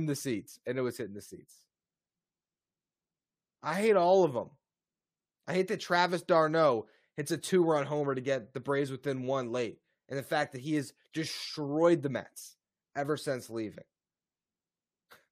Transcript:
the seats, and it was hitting the seats. I hate all of them. I hate that Travis d'Arnaud hits a two run homer to get the Braves within one late, and the fact that he has destroyed the Mets ever since leaving.